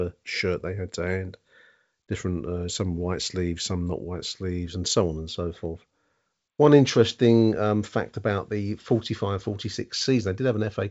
shirt they had to hand. Different, uh, some white sleeves, some not white sleeves, and so on and so forth. One interesting um, fact about the 45-46 season, they did have an FA